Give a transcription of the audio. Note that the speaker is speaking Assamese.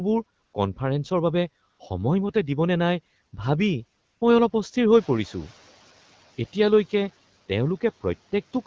কনফাৰেঞ্চৰ বাবে সময়মতে দিব নে নাই ভাবি মই অলপ অস্থিৰ হৈ পৰিছোঁ। এতিয়ালৈকে তেওঁলোকে প্ৰত্যেকটো